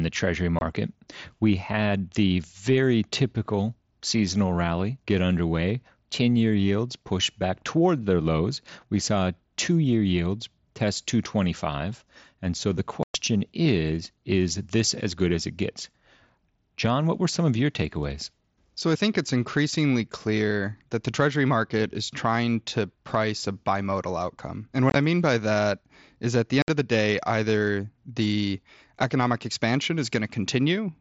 the Treasury market. We had the very typical seasonal rally get underway. 10 year yields push back toward their lows. We saw two year yields test 225. And so the question is is this as good as it gets? John, what were some of your takeaways? So I think it's increasingly clear that the Treasury market is trying to price a bimodal outcome. And what I mean by that is at the end of the day, either the economic expansion is going to continue,